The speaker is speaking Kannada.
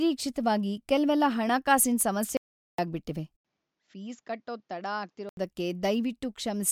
ಅನಿರೀಕ್ಷಿತ್ವಾಗಿ ಕೆಲ್ವೆಲ್ಲ ಹಣಕಾಸಿನ್‌ ಸಮಸ್ಯೆಗಳ್‌ ಎದ್ರಾಗ್ಬಿಟಿವೆ. ಫೀಸ್‌ ಕಟ್ಟೋದ್ ತಡ ಆಗ್ತಿರೋದಕ್ಕೆ ದಯ್ವಿಟ್ಟು ಕ್ಷಮ್ಸಿ.